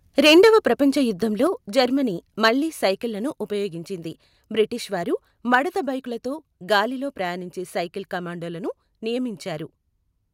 రెండవ ప్రపంచ యుద్ధంలో జర్మనీ మళ్ళీ సైకిళ్లను ఉపయోగించింది, బ్రిటిష్ వారు మడత బైకులతో గాలిలో ప్రయాణించే సైకిల్ కమాండోలను నియమించారు.